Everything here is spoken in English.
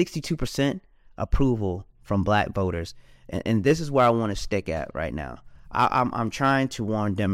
62% approval from black voters. And, and this is where I want to stick at right now. I, am I'm, I'm trying to warn